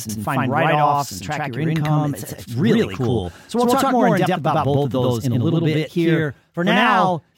and find write-offs and track your income. It's, it's really cool. So we'll talk more in depth about both of those in a little bit here for now